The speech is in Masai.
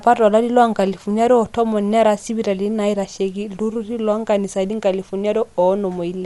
apa tolari loonkalifuni are otomon nera sipitalini naitasheiki olturrur loo nkanisani nkalifuni are oonom oile